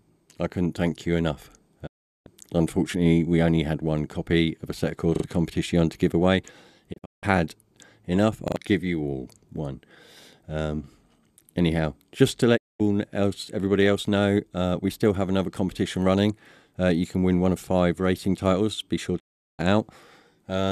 I couldn't thank you enough. unfortunately, we only had one copy of a set of course the competition on to give away. If I had enough, I'd give you all one. Um, anyhow, just to let all else, everybody else know, uh, we still have another competition running. Uh, you can win one of five racing titles. Be sure that out.